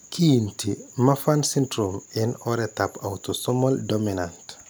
Kiinti Marfan syndrome eng' oretap autosomal dominant.